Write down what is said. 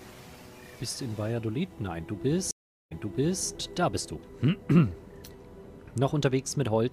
Bist in Valladolid? Nein, du bist... Da bist du. Noch unterwegs mit Holz